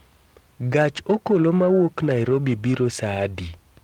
gach okolo mawuok Nairobi biro saa adi?